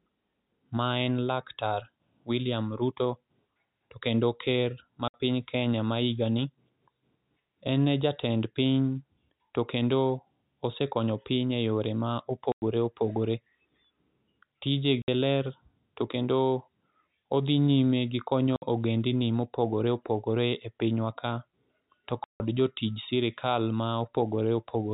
ma en Laktar William Ruto, kendo ker ma piny kenya ma higani, en e jatend piny, to kendo osekonyo piny e yore ma opogore opogore. Tijege ler to kendo odhi nyime gi konyo ogendni mopogore opogore e pinywa ka, to kod jotij sirikal ma opogore opogore